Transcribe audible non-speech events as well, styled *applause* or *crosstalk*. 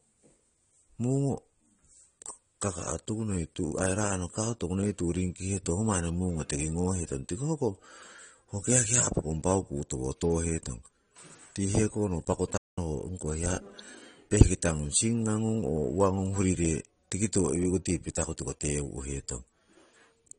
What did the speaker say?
mungo kaka'tu tokunoi, aii raa'no kaka'tu toku noi tuyu ringkiheton, ho aii mungo manni tiki ngoheton, tiko hoko ho kiakia' pokong pau kutowo tohetong, *noise* tii heko no *noise* pukutahno ongkoh hiya pehkitagun singangung oo uwagun uriree' tiki tiwo uwiku tii pitaku tiko towu'hetong.